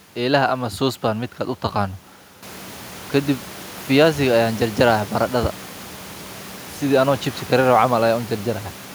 daka saraya Kadib barado aya jarjaraya